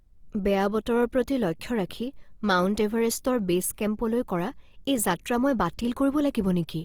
বেয়া বতৰৰ প্ৰতি লক্ষ্য ৰাখি মাউণ্ট এভাৰেষ্টৰ বেছ কেম্পলৈ কৰা এই যাত্ৰা মই বাতিল কৰিব লাগিব নেকি?